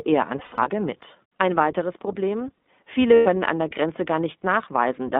BR-Anfrage mit. Ein weiteres Problem? Viele können an der Grenze gar nicht nachweisen, dass